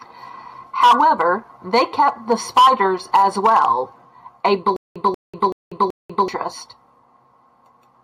However, they kept the Spiders as well-a blatant interest.